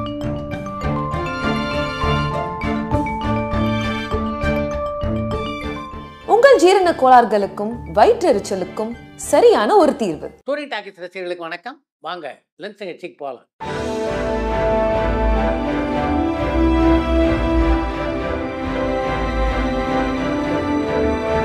சீத கோளாறுகளுக்கும் வயிற்றெரிச்சலுக்கும் சரியான ஒரு தீர்வு டோரி டாக்கிஸ் ரசிகர்களுக்கு வணக்கம் வாங்க லென்ஸ் நிகழ்ச்சிக்கு போகலாம்